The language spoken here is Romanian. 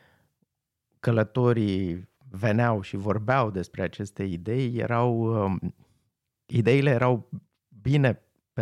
călătorii veneau și vorbeau despre aceste idei erau, um, ideile erau bine